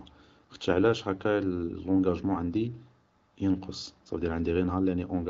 ، خاطش علاش ، لونقاجمون عندي هاكا ينقص ، صافودير عندي غي نهار اللي راني اونقاجي